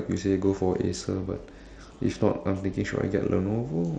you say go for Acer but if not I'm thinking should I get Lenovo